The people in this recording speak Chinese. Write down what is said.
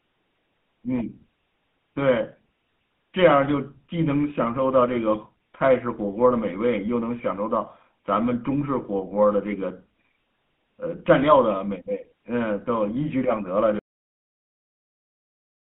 嗯，对，这样就既能享受到这个泰式火锅的美味，又能享受到咱们中式火锅的这个呃蘸料的美味，嗯，都一举两得了